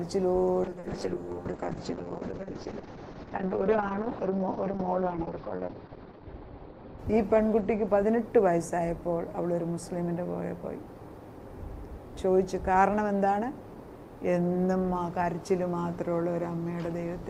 കരച്ചിലോട് കരച്ചിലോട് കരച്ചിലോട് കരച്ചിൽ രണ്ട് ഒരു ആണും ഒരു മോ ഒരു മോളുമാണ് അവർക്കുള്ളത് ഈ പെൺകുട്ടിക്ക് പതിനെട്ട് വയസ്സായപ്പോൾ അവളൊരു മുസ്ലിമിൻ്റെ പോയെ പോയി ചോദിച്ചു കാരണം എന്താണ് എന്നും ആ കരച്ചിൽ മാത്രമുള്ള ഒരു അമ്മയുടെ ദൈവത്തെ